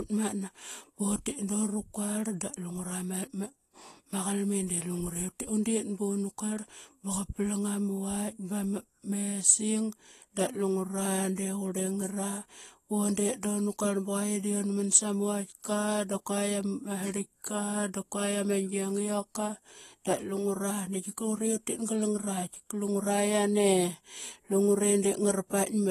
uratmatna bu tit danu kuarl da lungura ma qalmin de lungura. Undet bunu kuarl ba qa plang ama vaik ba ma, mesing da lungra de qurli ngara bundet da una kural ba qua ye de unman sa mavaitka da kua i amas srlka da kua i ylama gi angioka. Da lungura de tika qurli i utit gal ngara, tiak lungura yiane. Lungure da ngara